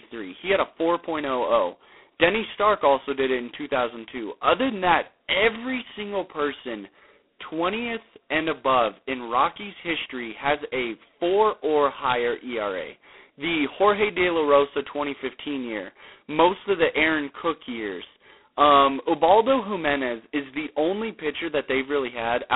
He had a 4.00. Denny Stark also did it in 2002. Other than that, every single person 20th and above in Rockies history has a 4 or higher ERA. The Jorge De La Rosa 2015 year, most of the Aaron Cook years, um, Ubaldo Jimenez is the only pitcher that they've really had